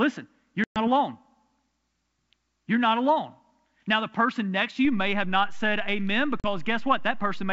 Listen, you're alone. You're not alone. Now, the person next to you may have not said amen because guess what? That person may